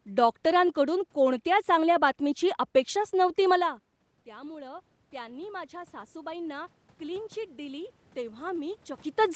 डॉक्टरांकडून कोणत्या चांगल्या बातमीची अपेक्षाच नव्हती मला, त्यामुळं त्यांनी माझ्या सासूबाईंना क्लीन चिट दिली तेव्हा मी चकितच